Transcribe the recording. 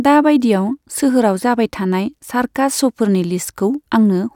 दा बायदियाव सोहोराव जाबाय थानाय सार्कास श'फोरनि लिस्तखौ आंनो